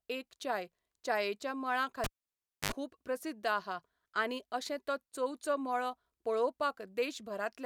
एक चाय, चायेच्या मळां खूब प्रसिद्ध आहा आनी अशे वो चावेचो मळो पळोवपाक देश भरांतल्यान